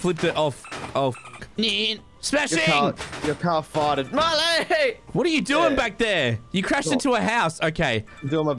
flipped it off. Oh. Smashing! Your car, your car farted. Mully! What are you doing yeah. back there? You crashed oh. into a house. Okay. I'm doing my